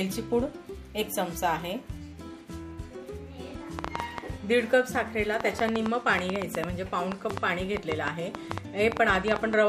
वेलची पूड एक चमचा आहे दीड कप साखरेला त्याच्या निम्म पाणी घ्यायचं आहे म्हणजे पाऊंड कप पाणी घेतलेलं आहे हे पण आधी आपण रवा